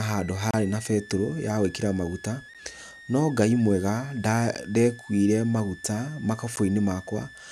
handũ harĩ na betũrũ ya gũĩkĩra maguta. No Ngai mwega ndekuĩire maguta ma kabũyũ-ini makwa